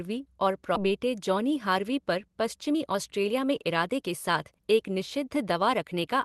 Harvey और बेटे Johnny Harvey पर पश्चिमी ऑस्ट्रेलिया में इरादे के साथ एक निषिद्ध दवा रखने का